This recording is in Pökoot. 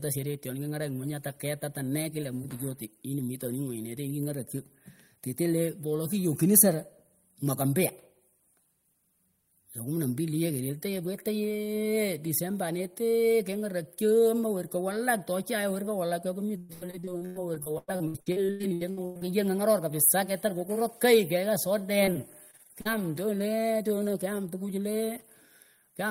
atah seretyon kingarak nyungah ata ket atah neh kila mtu yote hii nyinih mitonih ngunyiteneh kingarakchi teteh leh mbolo kiyokchinin sehah mwaka mpyah mweswa kumi na mbili yeh kereltah weteyehh hh december neteeeeh kengarakchi omah werka walak to chiaeh werkan walak chokimitah tyonale tyonah amah werka walak mchelen yengoh yengah ngaror kabisa ketar kokorochegh kegha soden kyum tyondeh tyonah kyam tukuchu leh kyam